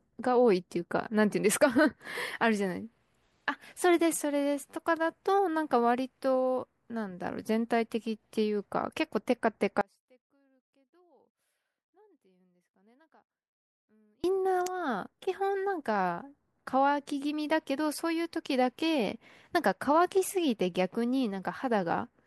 が多いっていうか、なんていうんですか あるじゃない。あ、それです、それです。とかだと、なんか割と、なんだろう、全体的っていうか、結構テカテカインナーは、基本なんか、乾き気味だけど、そういう時だけ、なんか乾きすぎて逆になんか肌が